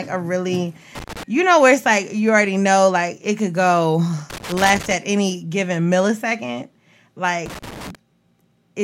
a really you know where it's like you already know like it could go left at any given millisecond like